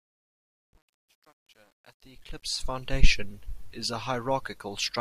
The project structure at the Eclipse Foundation is a hierarchical